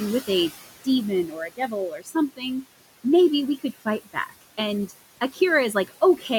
with a demon or a devil or something maybe we could fight back and akira is like okay